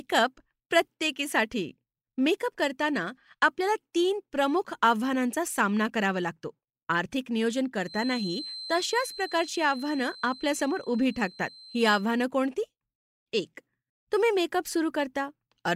makeup प्रत्येकीसाठी makeup करताना आपल्याला तीन प्रमुख आव्हानांचा सामना करावा लागतो आर्थिक नियोजन करतानाही तशाच प्रकारची आव्हानं आपल्यासमोर उभी ठाकतात ही आव्हानं कोणती एक तुम्ही मेकअप सुरू करता